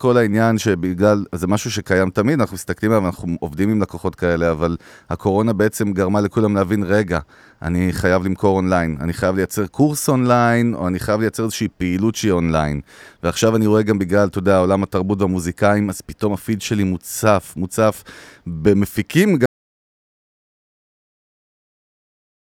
כל העניין שבגלל, זה משהו שקיים תמיד, אנחנו מסתכלים עליו, אנחנו עובדים עם לקוחות כאלה, אבל הקורונה בעצם גרמה לכולם להבין, רגע, אני חייב למכור אונליין, אני חייב לייצר קורס אונליין, או אני חייב לייצר איזושהי פעילות שהיא אונליין. ועכשיו אני רואה גם בגלל, אתה יודע, עולם התרבות והמוזיקאים, אז פתאום הפיד שלי מוצף, מוצף במפיקים, גם או